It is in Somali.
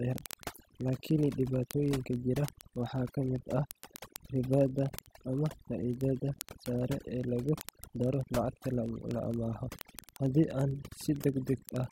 yar. Laakiin dhibaatooyinka jira waxaa ka mid ah ribada ama faa’iidada sare ee lagu daro lacagta la amaahdo. Haddii aan si degdeg ah